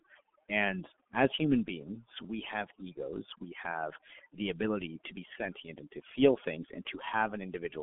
And as human beings, we have egos, we have the ability to be sentient and to feel things and to have an individual